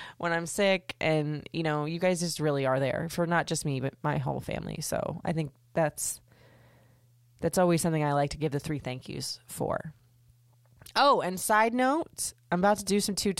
when I'm sick. And, you know, you guys just really are there for not just me, but my whole family. So I think that's that's always something I like to give the three thank yous for. Oh, and side note, I'm about to do some